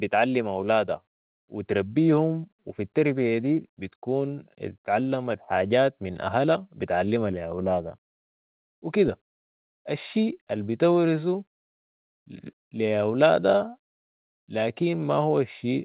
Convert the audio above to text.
بتعلم اولادها ، وتربيهم وفي التربيه دي بتكون اتعلمت حاجات من اهاها بتعلمها لاولادها. و كده الشي البتورسو لي اولادها لكن ماهو الشي